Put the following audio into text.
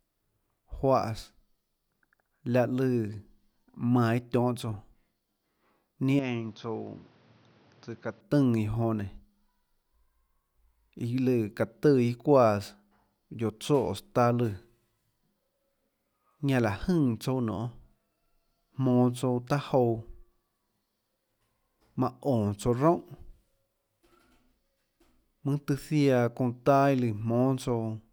juáhãs liáhã lùã manã iâ tionhâ tsouã ninâ einã tosuã tsøã çaã tùnã iâ jonã nénå iâ lùã çaã tùã iâ çuáãs guiohå tsoès taâ lùã ñanã láhå jønè tsouã nionê jmonå tsouã taâ jouã manã ónå tsouã ruónhà mønâ tøã ziaã çounã taâ iã lùã jmónâ tsouã.